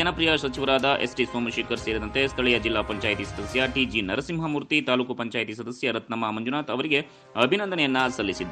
ಜನಪ್ರಿಯ ಸಚಿವರಾದ S T Somashekar ಸೇರಿದಂತೆ ಸ್ಥಳೀಯ ಜಿಲ್ಲಾ ಪಂಚಾಯಿತಿ ಸದಸ್ಯ ಟಿ ಜಿ ನರಸಿಂಹಮೂರ್ತಿ ತಾಲೂಕು ಪಂಚಾಯಿತಿ ಸದಸ್ಯ ರತ್ನಮ್ಮ ಮಂಜುನಾಥ್ ಅವರಿಗೆ ಅಭಿನಂದನೆಯನ್ನ ಸಲ್ಲಿಸಿದ್ದಾರೆ